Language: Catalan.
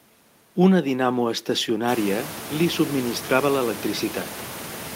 Una dinamo estacionària li subministrava l'electricitat.